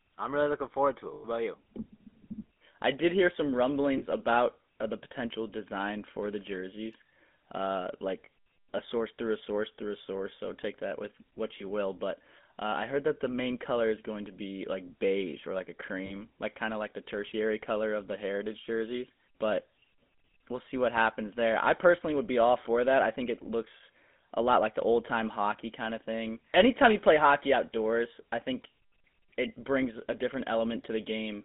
I'm really looking forward to it. about you? I did hear some rumblings about uh, the potential design for the jerseys, uh, like a source through a source through a source. So take that with what you will. But uh, I heard that the main color is going to be like beige or like a cream, like kind of like the tertiary color of the heritage jerseys. But we'll see what happens there. I personally would be all for that. I think it looks a lot like the old time hockey kind of thing. Anytime you play hockey outdoors, I think it brings a different element to the game.